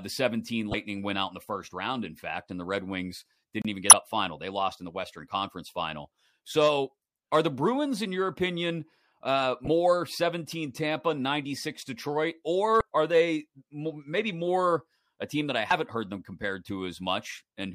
the 17 Lightning went out in the first round, in fact, and the Red Wings didn't even get cup final. They lost in the Western Conference final. So, are the Bruins, in your opinion, uh, more 17 Tampa, 96 Detroit, or are they m- maybe more a team that I haven't heard them compared to as much and